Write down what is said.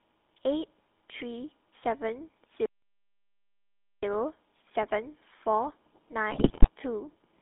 eight three seven Zero Zero seven four nine two